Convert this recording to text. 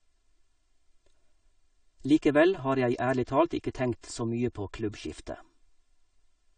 Likevel har jeg ærlig talt ikke tenkt så mye på klubbskifte.